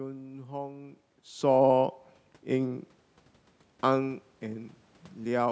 Jun Hong Saw Ean Ang and Liao